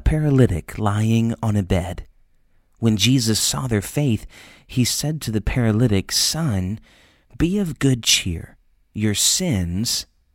paralytic lying on a bed. When Jesus saw their faith, he said to the paralytic, Son, be of good cheer, your sins